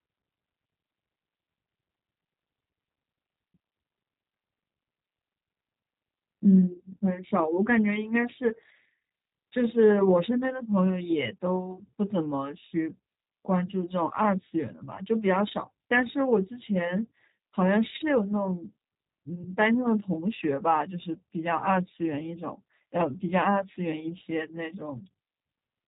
嗯，很少，我感觉应该是，就是我身边的朋友也都不怎么去关注这种二次元的吧，就比较少。但是我之前好像是有那种，嗯，班上的同学吧，就是比较二次元一种，呃，比较二次元一些那种，